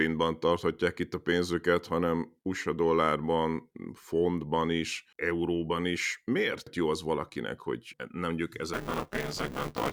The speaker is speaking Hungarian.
forintban tarthatják itt a pénzüket, hanem USA dollárban, fontban is, euróban is. Miért jó az valakinek, hogy nem mondjuk ezekben a pénzekben